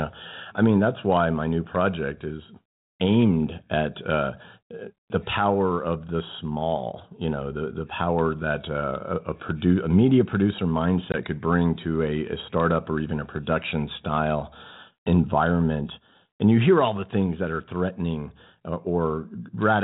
I mean, that's why my new project is aimed at uh, uh, the power of the small, you know, the, the power that uh, a, a, produ- a media producer mindset could bring to a, a startup or even a production style environment. And you hear all the things that are threatening uh, or radically